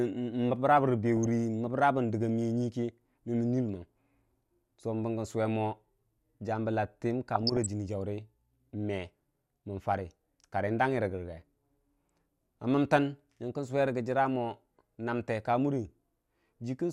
nməbrabe rə bewurii a miya nyii kə me mən nuu ləmang bəngə suwe jambə lattətəyəm ka mura jini jaurə mən farə karəbən danngi gəre a məntən nyənkə suwe rəgə jira monamte jiya dək ki